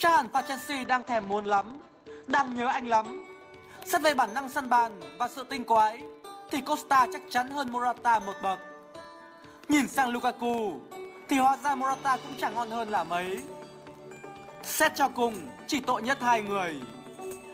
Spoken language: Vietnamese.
chắc hẳn Chelsea đang thèm muốn lắm, đang nhớ anh lắm. Xét về bản năng sân bàn và sự tinh quái, thì Costa chắc chắn hơn Morata một bậc. Nhìn sang Lukaku Thì hóa ra Morata cũng chẳng ngon hơn là mấy Xét cho cùng Chỉ tội nhất hai người